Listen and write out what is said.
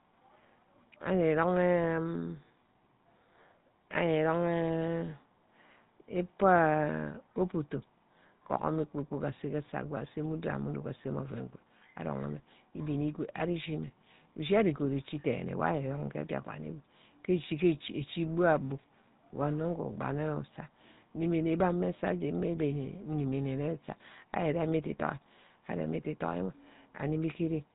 eri rong enh ari rong enh ipor opordo. guhormekpor-kpork ase ke asa aguha asame udah mme unork asame oven good. arong mme ibini go ari eshime. usheri ugôd echi degner wor ari rong ke bîakpan. ke echi-ke echi. bua bua bange onor wor ubane usa. unimene nsa je mme nwor unimene nne nsa. ndidor arem ndidor nna anime ke ren